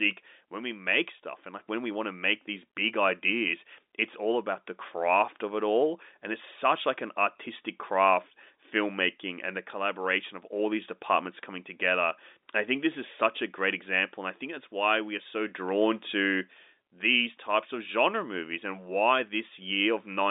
seek when we make stuff and like when we want to make these big ideas. It's all about the craft of it all. And it's such like an artistic craft, filmmaking, and the collaboration of all these departments coming together. I think this is such a great example. And I think that's why we are so drawn to these types of genre movies and why this year of